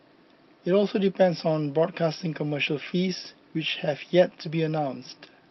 it also depends on the broadcasting commercial fees which have yet to be announced